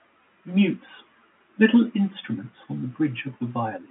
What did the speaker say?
Mutes little instruments on the bridge of the violin,